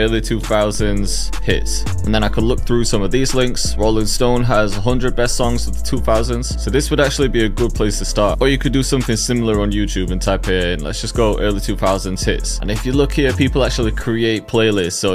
early 2000s hits, and then I could look through some of these links. Rolling Stone has 100 best songs of the 2000s, so this would actually be a good place to start. Or you could do something similar on YouTube and type in, let's just go early 2000s hits. And if you look here, people actually create playlists, so